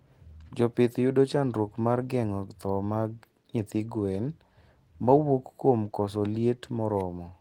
Jopith yudo chandruok mar gengo thoo mag nyithi gwen mawuok kuom koso liet moromo